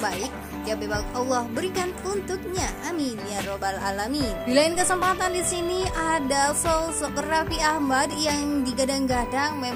terbaik yang bebas Allah berikan untuknya. Amin ya robbal alamin. Di lain kesempatan di sini ada sosok Raffi Ahmad yang digadang-gadang memang